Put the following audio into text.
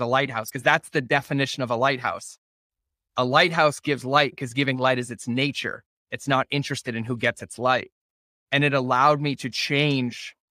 a lighthouse, because that's the definition of a lighthouse. A lighthouse gives light because giving light is its nature. It's not interested in who gets its light. And it allowed me to change